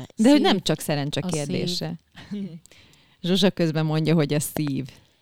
De hogy nem csak szerencse kérdése. Zsuzsa közben mondja, hogy a szív.